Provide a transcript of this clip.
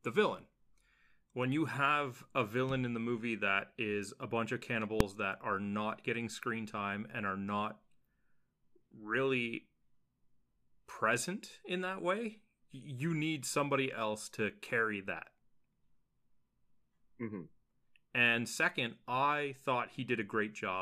the villain. When you have a villain in the movie that is a bunch of cannibals that are not getting screen time and are not really present in that way, you need somebody else to carry that. Mm-hmm. And second, I thought he did a great job.